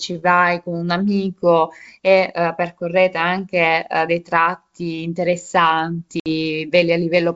ci vai con un amico, e eh, percorrete anche eh, dei tratti interessanti, belli a livello